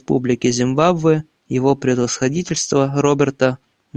Республики Зимбабве Его Превосходительства Роберта